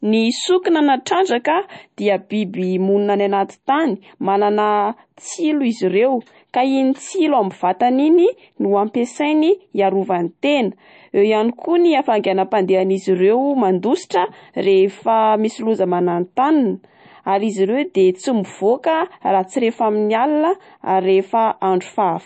Ny sokina na trandraka a dia biby monina any anaty tany. Manana tsilo izy ireo ka iny tsilo amin'ny vatany iny no ampiasainy hiarovany tena, eo ihany koa ny hafainganam-pandehan'izy ireo mandositra rehefa misy loza mananontanina, ary izy ireo de tsy mivoka raha tsy rehefa amin'ny alina ary rehefa andro